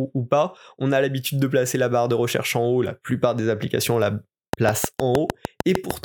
ou pas, on a l'habitude de placer la barre de recherche en haut, la plupart des applications la placent en haut, et pourtant